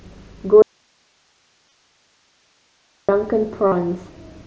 Goreng Drunken Prawns